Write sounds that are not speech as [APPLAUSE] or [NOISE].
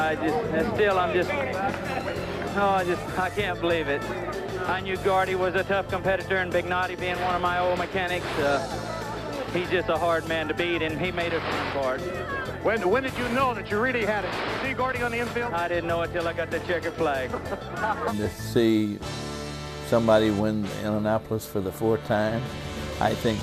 just, and still, I'm just, oh, I just, I can't believe it. I knew Gordy was a tough competitor, and Bignotti being one of my old mechanics. Uh, he's just a hard man to beat, and he made it hard. When, when did you know that you really had it? See Gordy on the infield? I didn't know it till I got the checkered flag. [LAUGHS] to see somebody win Indianapolis for the fourth time, I think